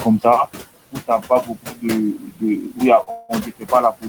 comme ça, où t'as pas beaucoup de de où y a- on te fait pas la